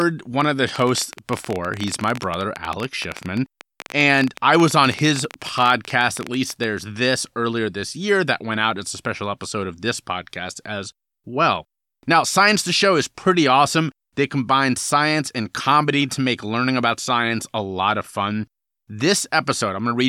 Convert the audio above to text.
one of the hosts before. He's my brother, Alex Schiffman. And I was on his podcast, at least there's this earlier this year that went out. It's a special episode of this podcast as well. Now, Science the Show is pretty awesome. They combine science and comedy to make learning about science a lot of fun. This episode, I'm going to read